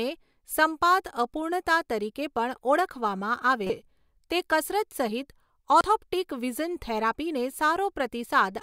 સંપાત અપૂર્ણતા તરીકે પણ ઓળખવામાં આવે તે કસરત સહિત ઓર્થોપ્ટિક વિઝન થેરાપીને સારો પ્રતિસાદ